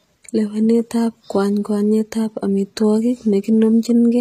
Lewenetab kwanykwanyetab amitwogik nekinomchin